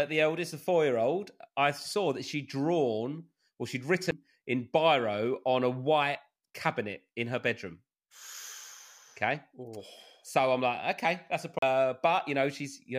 the eldest, a four year old. I saw that she'd drawn or she'd written in biro on a white cabinet in her bedroom. Okay. Oh. So I'm like, okay, that's a problem. Uh, but you know, she's you